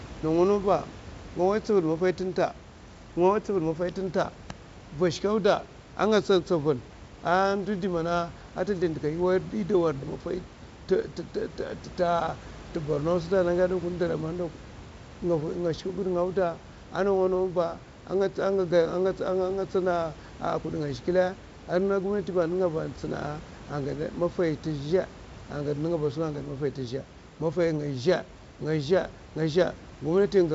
Nawa nawa nga way tsavul maffay yèn ta, nga way tsavul maffay tènta, vashika auda anga tsan tsavul, ata zlin dika a ndohi yè maffay tè borno sata ana gad, ndara man nga tsuko gid nga auda anga tsan kudnga a zhigilè. a gomnati ba a tsuna agad maffay tazhè a nènga ba a sun, a gomnati aga nga taimako. gomnati n'ga